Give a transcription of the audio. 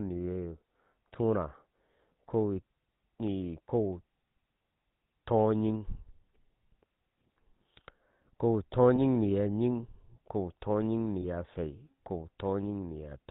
ikou-itɔɔniye-turáá ikpu-utɔɔnyiŋ ikou-utɔɔnyiŋ niyo nyiŋ iko-utoyiŋ-niyohwei, ukou-utoyiŋniyotaár.